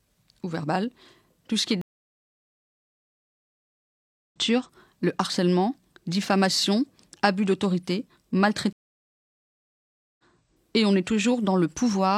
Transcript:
ou verbale, tout ce qui est de torture, le harcèlement, diffamation, abus d'autorité, maltraitance, et on est toujours dans le pouvoir,